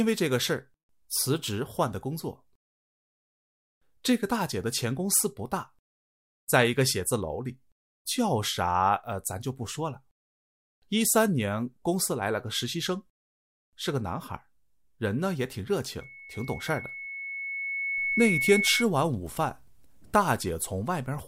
为这个事儿辞职换的工作。这个大姐的前公司不大，在一个写字楼里，叫啥呃咱就不说了。一三年公司来了个实习生，是个男孩，人呢也挺热情，挺懂事儿的。那一天吃完午饭，大姐从外边